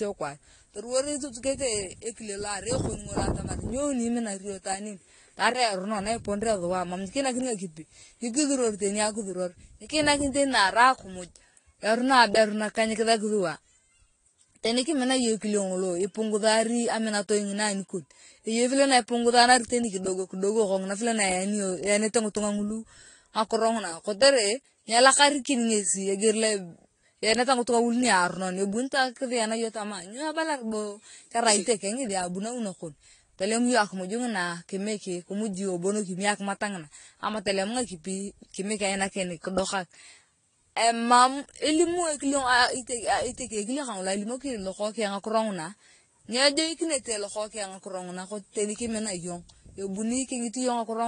ache kwaar toruwor itutukete ekile lo erai ekon ngolo atamar nyoni iminar yong itwaan en tarai erono ne eponere thua mam nyikiinakini ngakipi nyikithoror teni akithoror nyikiinach teni na arai akimuj erono aberu naka nyikithaki thua teni kimina yong anikon eyei vile nipunganari teni kidogo kidogo kongina vile na eyani eyanete ngitunga ngulu ngakiro nguna kotere nyelakarikia ngesi iger loa eanete ngitunga ngulu niaronon ebuni ta kithayan yong tama nyo abalar bo kerai itokeng ngesi abu nawi nakon tolemu yong akimuj ngina kimik kimuj yong bon kimie akimat ngina ama tolem ngakipi kimik ainakini kidokak ema alim ekile etikeng ekile kangoto lokeng ngakiro nguna nyejekenete lokokeng ngakiro nguna teni kimina yong ebuni kingit yong